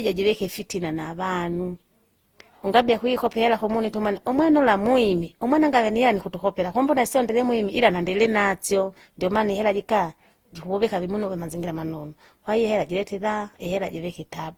jivike ifitina navanu, ungabie kwikopa ihera ukumu itumwene umwene ulamwimi, umwene ngave nihera nikutukopera, kumbone syondile mwimi ila nandilinasyo, ndiomaana ihera jika, jikukuvika vimunu uwe mazingira manonu, kwahiyo ihera jireta iraha, ihera jivika itabu.